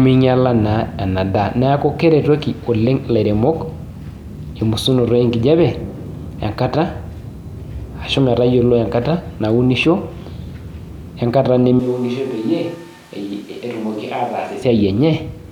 meinyala naa ena daa ,neeku keretoki lairemok oleng emusunoto enkijepe pee eyiolou enkata naunishoi we nkata nemeunisho peyie pee etumoki ataasa esiai enye